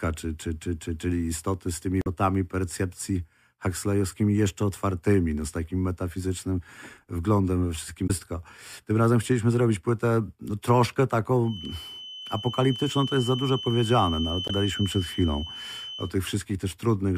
czy, czy, czy, czy, czyli istoty z tymi wrotami percepcji huxleyowskimi jeszcze otwartymi, no, z takim metafizycznym wglądem we, wszystkim, wszystko. Tym razem chcieliśmy zrobić płytę no, troszkę taką apokaliptyczną to jest za dużo powiedziane, no ale tak gadaliśmy przed chwilą o tych wszystkich też trudnych